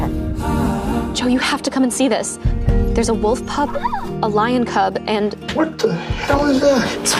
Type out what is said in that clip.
Joe, you have to come and see this. There's a wolf pup, a lion cub, and... What the hell is that? It's